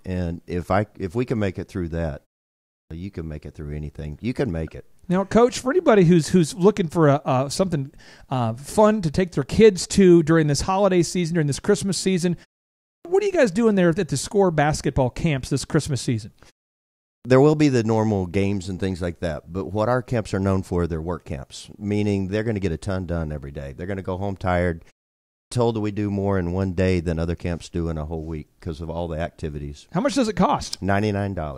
And if I if we can make it through that, you can make it through anything. You can make it. Now, coach, for anybody who's who's looking for a, uh, something uh, fun to take their kids to during this holiday season, during this Christmas season, what are you guys doing there at the Score basketball camps this Christmas season? there will be the normal games and things like that, but what our camps are known for, they're work camps, meaning they're going to get a ton done every day. They're going to go home tired. told that we do more in one day than other camps do in a whole week because of all the activities. How much does it cost? $99.